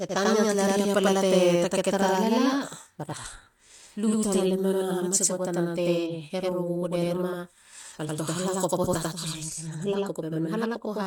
Te tania tala na pala te takei tara lala. bara lu talem mats gotana te heru gugonemuma. balto halakopo tatala talemen. halakop